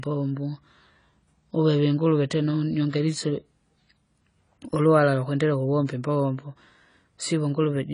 imbombo! uvewe inguruwe tena unyongerisye, uluhara lukwendelea ukuvomba imbombo sivo nguruve